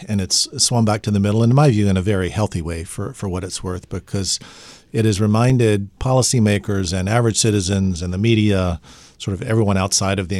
and it's swung back to the middle, in my view, in a very healthy way for, for what it's worth, because it has reminded policymakers and average citizens and the media, sort of everyone outside of the